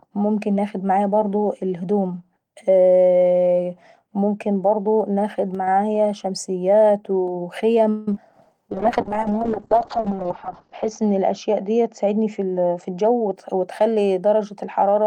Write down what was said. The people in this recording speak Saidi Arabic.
وممكن ناخد امعاية برضو اهدوم وممكن برضو ناخد معاية شممسيات وخيم و ناخد معاية مولد طاقة وميروحة بحيث ان الحاجات ديا اتساعدني في الجو وتخلي درجة الحرارة